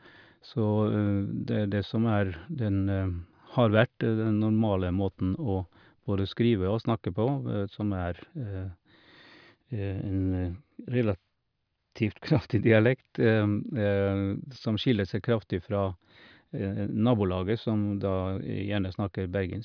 Så det er det som er den har vært den normale måten å både skrive og snakke på, som er en relativt kraftig dialekt, som skiller seg kraftig fra nabolaget, som da gjerne snakker bergensk.